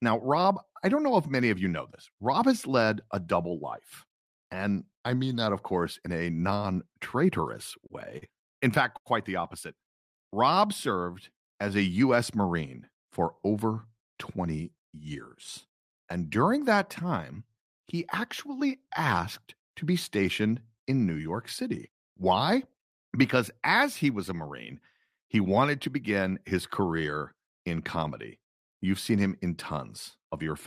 Now, Rob, I don't know if many of you know this. Rob has led a double life. And I mean that, of course, in a non traitorous way. In fact, quite the opposite. Rob served as a U.S. Marine for over 20 years. And during that time, he actually asked to be stationed in New York City. Why? Because as he was a Marine, he wanted to begin his career in comedy. You've seen him in tons of your